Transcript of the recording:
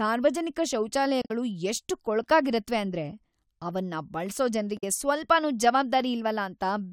ಸಾರ್ವಜನಿಕ ಶೌಚಾಲಯಗಳು ಎಷ್ಟ್‌ ಕೊಳಕಾಗಿರತ್ವೆ ಅಂದ್ರೆ ಅವನ್ನ ಬಳ್ಸೋ ಜನ್ರಿಗೆ ಸ್ವಲ್ಪನೂ ಜವಾಬ್ದಾರಿ ಇಲ್ವಲ ಅಂತ